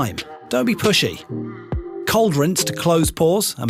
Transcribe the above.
don't be pushy. Cold rinse to close pores and